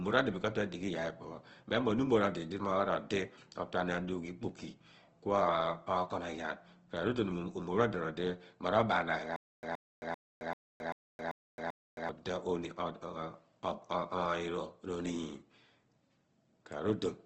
umor odi bin ka tue adighi i yaar phe pe pho. Me moogh ni umor odi, di otuan ghaan duugh ikpoki kuookonoghian gban bin ka rodon bin umor pho odi rodi robaanaanghan. oony ro/niin ka rodọn.